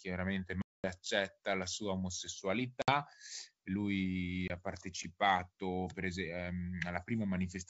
chiaramente accetta la sua omosessualità. Lui ha partecipato es- ehm, alla prima